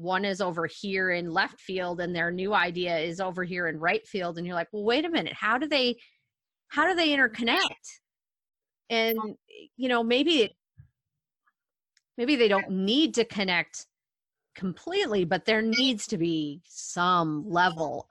one is over here in left field and their new idea is over here in right field. And you're like, well, wait a minute, how do they, how do they interconnect? And, you know, maybe maybe they don't need to connect completely, but there needs to be some level